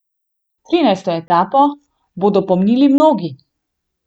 Trinajsto etapo bodo pomnili mnogi.